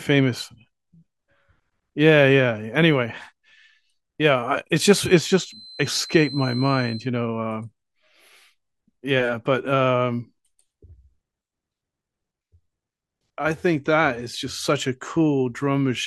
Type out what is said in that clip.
famous. Yeah, yeah. Anyway, yeah it's just it's just escaped my mind you know uh, yeah but um i think that is just such a cool drum